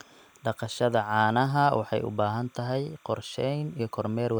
Dhaqashada caanaha waxay u baahan tahay qorshayn iyo kormeer